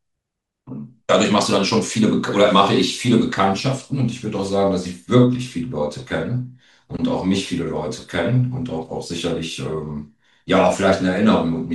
Dadurch machst du dann schon viele, Bek- oder mache ich viele Bekanntschaften und ich würde auch sagen, dass ich wirklich viele Leute kenne und auch mich viele Leute kennen und auch, auch sicherlich, ähm, ja, auch vielleicht eine Erinnerung mit mir